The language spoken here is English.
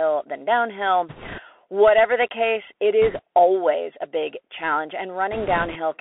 than downhill. Whatever the case, it is always a big challenge, and running downhill